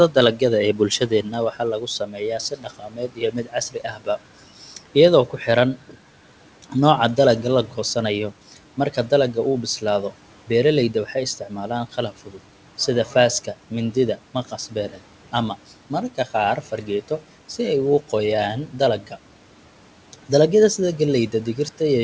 dalagyada ee bulshadeenna waxaa lagu sameeyaa si dhaqameed iyo mid casri ahba, iyadoo ku xiran nooca dalagga la goosanayo. Marka dalagga uu bislaado, beeraleyda waxay isticmaalaan qalab fudud sida faaska, mindida, maqas beereed ama mararka qaar fargeeto si ay ugu gooyaan dalagga. Dalagyada sida galleyda, digirta, iyo